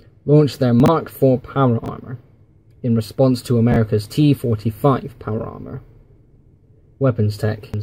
launched their Mark IV power armour in response to America's T-45 power armour. Weapons tech